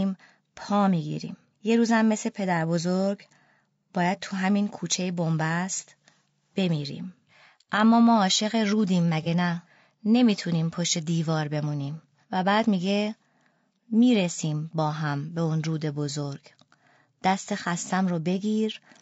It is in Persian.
پا میگیریم یه روزم مثل پدر بزرگ باید تو همین کوچه بنبست بمیریم اما ما عاشق رودیم مگه نه نمیتونیم پشت دیوار بمونیم و بعد میگه میرسیم با هم به اون رود بزرگ دست خستم رو بگیر